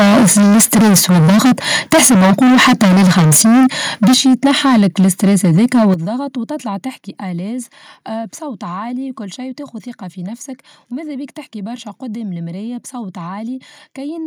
الستريس والظغط تحسب ونقولوا حتى للخمسين باش يتنحى لك الستريس هذيكا والظغط وتطلع تحكى ألذ بصوت عالي وكل شي وتاخد ثقة في نفسك وماذا بيك تحكي برشا قدام المرايا بصوت عالي كاي